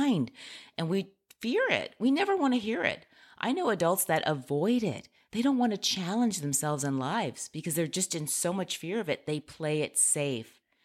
and we fear it. We never want to hear it. I know adults that avoid it. They don't want to challenge themselves in lives because they're just in so much fear of it. They play it safe.